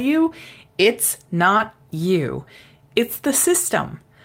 you it's not you it's the system.